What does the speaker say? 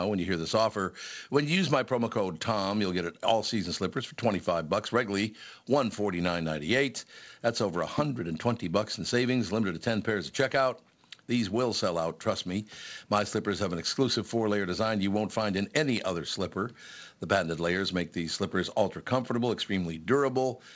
when you hear this offer. When you use my promo code TOM, you'll get all season slippers for 25 bucks, regularly 149.98. That's over 120 bucks in savings, limited to 10 pairs at checkout. These will sell out, trust me. My slippers have an exclusive four-layer design you won't find in any other slipper. The patented layers make these slippers ultra comfortable, extremely durable.